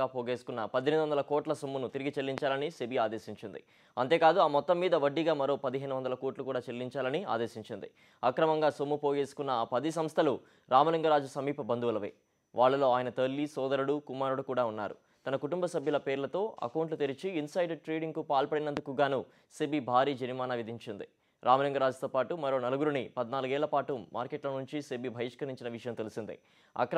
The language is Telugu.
పోగేసుకున్న పద్దెనిమిది వందల కోట్ల సొమ్మును తిరిగి చెల్లించాలని సెబీ ఆదేశించింది అంతేకాదు ఆ మొత్తం మీద వడ్డీగా మరో పదిహేను వందల కోట్లు కూడా చెల్లించాలని ఆదేశించింది అక్రమంగా సొమ్ము పోగేసుకున్న ఆ పది సంస్థలు రామలింగరాజు సమీప బంధువులవే వాళ్లలో ఆయన తల్లి సోదరుడు కుమారుడు కూడా ఉన్నారు తన కుటుంబ సభ్యుల పేర్లతో అకౌంట్లు తెరిచి ఇన్సైడ్ ట్రేడింగ్కు పాల్పడినందుకు గాను సెబీ భారీ జరిమానా విధించింది రామలింగరాజుతో పాటు మరో నలుగురిని పద్నాలుగేళ్ల పాటు మార్కెట్ల నుంచి సెబీ బహిష్కరించిన విషయం తెలిసిందే అక్రమ